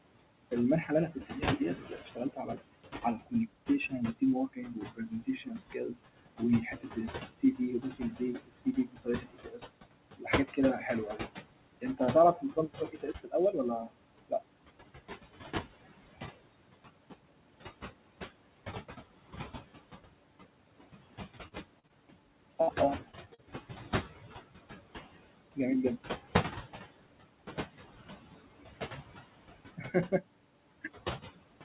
في المنحه اللي انا كنت فيها ديت اشتغلت على ال... على الكوميونيكيشن والتيم وركينج والبرزنتيشن سكيلز وحته السي في وتكتب ازاي السي في بطريقه الاي تي اس وحاجات كده حلوه قوي انت تعرف نظام الاي تي اس الاول ولا لا اه اه جميل جدا